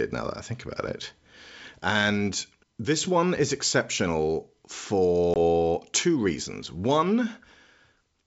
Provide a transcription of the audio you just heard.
did, now that I think about it. And this one is exceptional for two reasons. One,